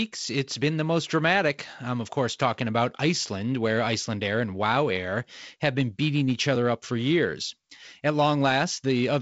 weeks, it's been the most dramatic. I'm, of course, talking about Iceland, where Iceland Air and WOW Air have been beating each other up for years. At long last, the other